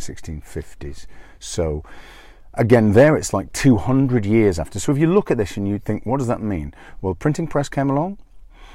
1650s. So, again, there it's like 200 years after. So, if you look at this and you think, what does that mean? Well, printing press came along.